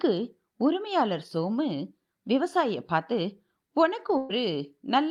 உரிமையாளர் சோமு விவசாயிய பார்த்து உனக்கு ஒரு நல்ல